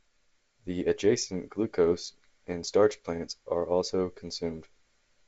The adjacent glucose and starch plants are also consumed.